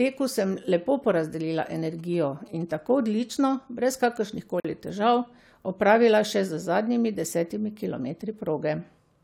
teku sem lepo porazdelila energijo in tako odlično, brez kakršnih koli težav, opravila še z zadnjimi desetimi kilometri proge.